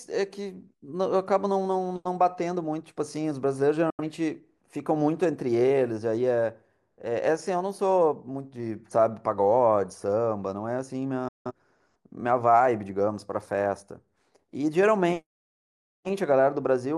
é que n- eu acabo não, não, não batendo muito, tipo assim, os brasileiros geralmente ficam muito entre eles, e aí é, é, é assim, eu não sou muito de, sabe, pagode, samba, não é assim minha, minha vibe, digamos, para festa. E geralmente a galera do Brasil,